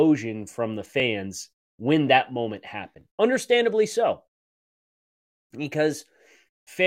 from the fans when that moment happened. Understandably so, because